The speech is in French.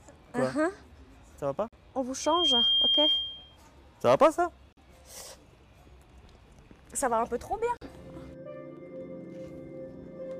Quoi uh-huh. Ça va pas On vous change, ok. Ça va pas ça Ça va un peu trop bien.